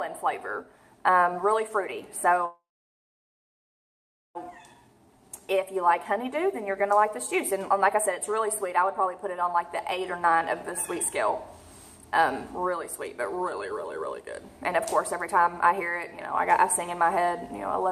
flavor. Um, really fruity. So if you like honeydew, then you're going to like this juice. And um, like I said, it's really sweet. I would probably put it on like the 8 or 9 of the sweet scale. Um, really sweet, but really, really, really good. And of course, every time I hear it, you know, I, got, I sing in my head, you know, I love